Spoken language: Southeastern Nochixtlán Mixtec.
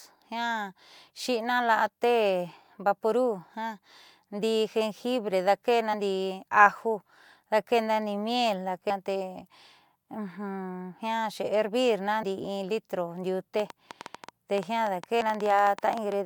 jiaa xi'ina la'a tee vaporu ja ndi'i jenjibre daake'ena ndii ajo daake'ena ndii miel daake'ena tee jiaa xehervirna ndii in litro ndiute tee jiaa daake'ena ndiiá ta